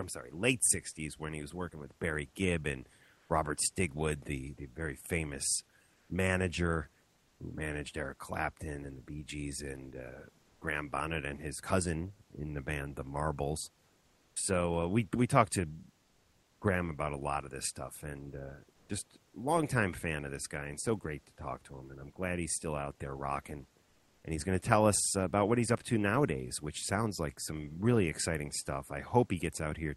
I'm sorry, late 60s when he was working with Barry Gibb and Robert Stigwood, the, the very famous manager who managed Eric Clapton and the Bee Gees and uh, Graham Bonnet and his cousin in the band The Marbles. So uh, we, we talked to Graham about a lot of this stuff and uh, just longtime fan of this guy and so great to talk to him. And I'm glad he's still out there rocking and he's going to tell us about what he's up to nowadays, which sounds like some really exciting stuff. I hope he gets out here